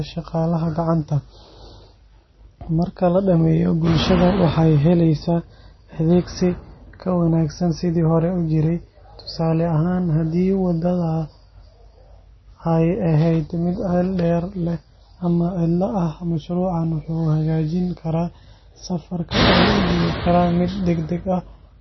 shaqaalaha gacanta. Marka la dhameeyo, bulshada waxay heleysaa adeeg si ka wanaagsan sidii hore u jiray. Tusaale ahaan, haddii waddada ay ahayd mid ceel dheer leh ama cidla ah, mashruucan wuxuu hagaajin karaa safarka oo u dhigi kara mid degdeg ah